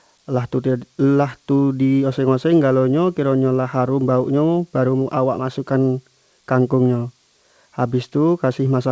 lah tu di lah tu di oseng- oseng galo nyo, kiro nyo lah hatusm bauk nyo batu, awak masuk an kangkung nyo, habis tu kasih